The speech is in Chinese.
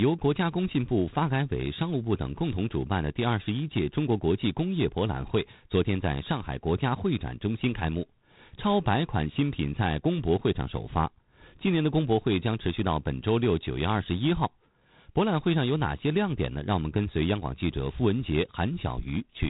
由国家工信部、发改委、商务部等共同主办的第二十一届中国国际工业博览会，昨天在上海国家会展中心开幕，超百款新品在工博会上首发。今年的工博会将持续到本周六九月二十一号。博览会上有哪些亮点呢？让我们跟随央广记者付文杰、韩小瑜去